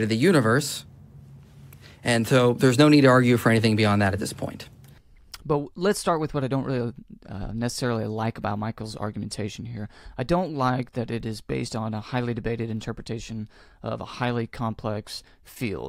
the universe and so there's no need to argue for anything beyond that at this point. But let's start with what I don't really uh, necessarily like about Michael's argumentation here. I don't like that it is based on a highly debated interpretation of a highly complex field.